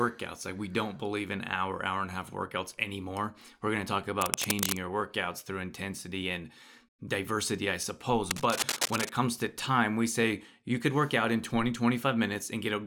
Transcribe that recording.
workouts. Like, we don't believe in hour, hour and a half workouts anymore. We're going to talk about changing your workouts through intensity and diversity, I suppose. But when it comes to time, we say you could work out in 20, 25 minutes and get a